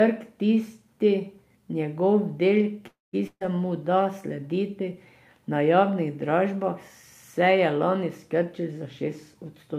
trg, tisti njegov del, ki se mu da slediti na javnih dražbah, se je lani skrčil za šest